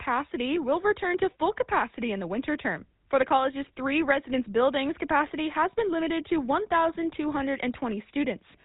capacity, will return to full capacity in the winter term. For the college's three residence buildings, capacity has been limited to 1,220 students,